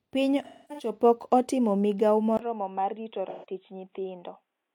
Piny owacho pok otimo migao moromo mar rito ratich nyithindo.